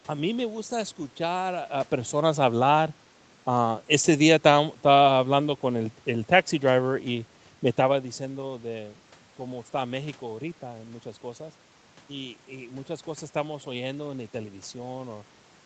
A mí me gusta escuchar a personas hablar. este día estaba hablando con el, taxi driver y me estaba diciendo de cómo está México ahorita en muchas cosas. Y, muchas cosas estamos oyendo en la televisión o